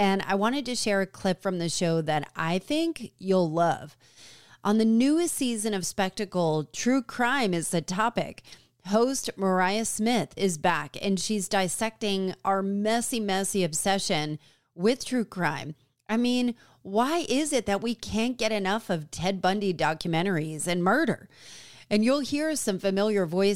And I wanted to share a clip from the show that I think you'll love. On the newest season of Spectacle, true crime is the topic. Host Mariah Smith is back and she's dissecting our messy, messy obsession with true crime. I mean, why is it that we can't get enough of Ted Bundy documentaries and murder? And you'll hear some familiar